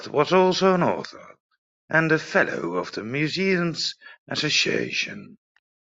was also an author and a Fellow of the Museums Association.